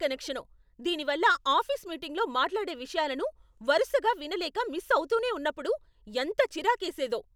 కనెక్షనో. దీని వల్ల ఆఫీస్ మీటింగ్లో మాట్లేడే విషయాలను వరుసగా వినలేక మిస్ అవుతూనే ఉన్నప్పుడు ఎంత చిరాకేసేదో.